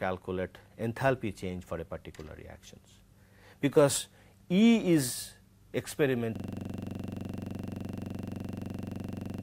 calculate enthalpy change for a particular reactions. Because E is experimentally